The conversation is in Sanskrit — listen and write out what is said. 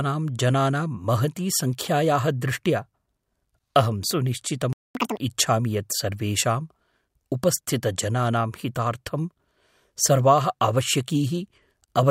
जनानां महती सङ्ख्यायाः दृष्ट्या, अहं सुनिश्चितं कर्तुम् इच्छामि यत् सर्वेषाम् उपस्थितजनानां हितार्थं सर्वाः आवश्यकीः